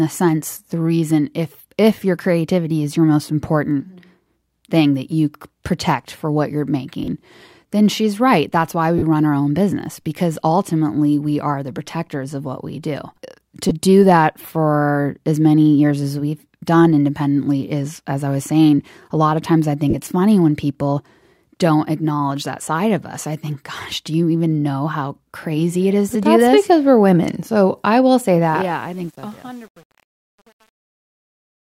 the sense the reason if if your creativity is your most important thing that you protect for what you're making then she's right. That's why we run our own business because ultimately we are the protectors of what we do. To do that for as many years as we've done independently is, as I was saying, a lot of times I think it's funny when people don't acknowledge that side of us. I think, gosh, do you even know how crazy it is to do this? because we're women. So I will say that. Yeah, I think so. A hundred percent. Because I've been doing this for a very